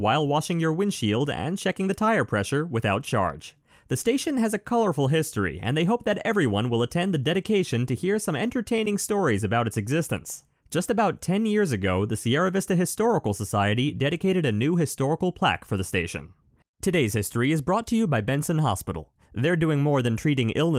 while washing your windshield and checking the tire pressure without charge. The station has a colorful history, and they hope that everyone will attend the dedication to hear some entertaining stories about its existence. Just about 10 years ago, the Sierra Vista Historical Society dedicated a new historical plaque for the station. Today's history is brought to you by Benson Hospital. They're doing more than treating illnesses